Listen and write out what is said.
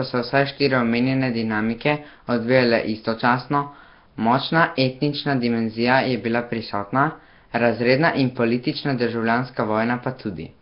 se vse štiri omenjene dinamike odvijale istočasno, močna etnična dimenzija je bila prisotna, razredna in politična državljanska vojna pa tudi.